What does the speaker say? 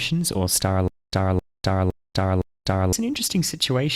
redemptions or Star an interesting situation